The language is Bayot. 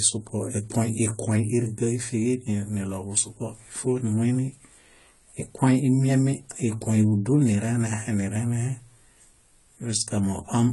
isupo ekoĩ ikoĩ íriga ífiġi niɭoḃusupo. Ífo nimuini ikoĩ imiemi, ikoĩ búdun nirenehe, nirenehe ĵuska moṗam